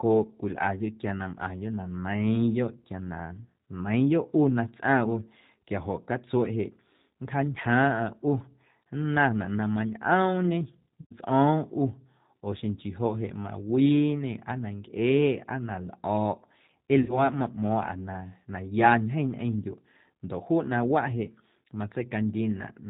neiⁿncooꞌ cwilꞌayoꞌ quia na neiiⁿyoꞌ, quia na neiiⁿyoꞌ ꞌu na tsꞌaⁿ ꞌu quiajoꞌ catsueꞌ jeꞌ nncjaantyjaaⁿꞌaⁿ ꞌu nnaⁿnaꞌ na mañꞌoomñe ntsꞌo̱o̱ⁿ ꞌu oo xeⁿ nchii joꞌ jeꞌ mawiiñe aa na ncꞌeꞌ aa na lꞌo̱ꞌ ee luaaꞌ maꞌmo̱o̱ⁿꞌa na na ya ntyjeⁿ ñꞌeⁿndyuꞌ ndoꞌ juu ꞌnaⁿwaꞌ jeꞌ matseicandiinaꞌ